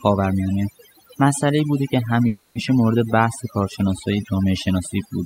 خاورمیانه مسئله بوده که همیشه مورد بحث کارشناسای جامعه شناسی بوده